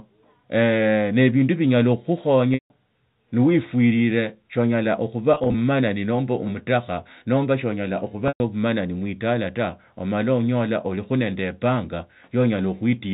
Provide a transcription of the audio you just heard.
neebindu binyalakhukhukhonya niufwirire soonyala khuba omumanani nomba omutakha nomba soonyala khubainebumanani muitala ta omala onyola olikho nende epanga yoonyala